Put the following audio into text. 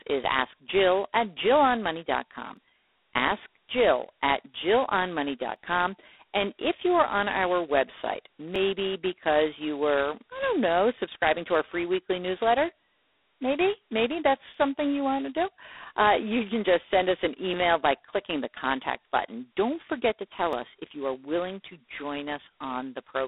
is askjill at jillonmoney.com. Ask Jill at jillonmoney.com. And if you are on our website, maybe because you were, I don't know, subscribing to our free weekly newsletter, maybe, maybe that's something you want to do. Uh, you can just send us an email by clicking the contact button. Don't forget to tell us if you are willing to join us on the